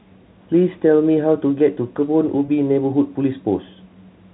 please tell me how to get to Kebun Ubi Neighbourhood Police Post